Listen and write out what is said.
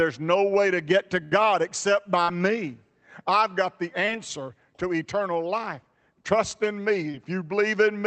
there's no way to get to God except by me. I've got the answer to eternal life. Trust in me. If you believe in